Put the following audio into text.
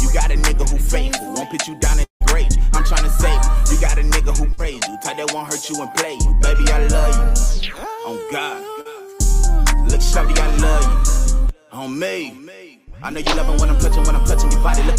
You got a nigga who faithful. Won't put you down and degrade you. I'm Type that won't hurt you and play you. Baby, I love you. On oh, God. Look, shawty, I love you. On me. I know you loving when I'm clutching, when I'm clutching your body, looking